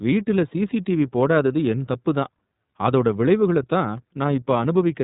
வீட்டுல சிசிடிவி போடாதது என் தப்புதான், அதோட விளைவுகளைத்தான் நான் இப்போ அனுபவிக்கிறேன்.